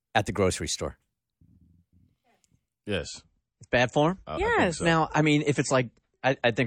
at the grocery store? Yes. It's bad form? I Yes. so. Now, I mean, if it's like, I, I think